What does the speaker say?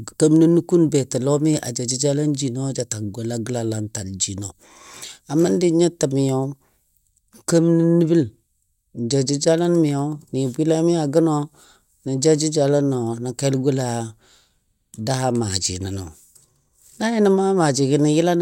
keməno nukun betəlɔmi a ja jəjalən jino ja ta gola gəlalantal jino. A məndɨnyo təmiyo, keməno nəbəl nja jəjalə miyo n ni bwɨlami a gənɔ, nə ja jəjalən nəno nən kel gola daa maaji nəno. Na yanə maa maajigɔ nə yəla